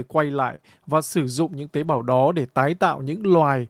quay lại và sử dụng những tế bào đó để tái tạo những loài